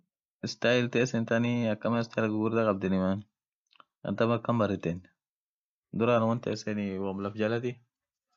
ada ishia kabd ada ishia toko afaa ishin dubetu Irish yeden dum dini ishianeni gudioneni kristoa amine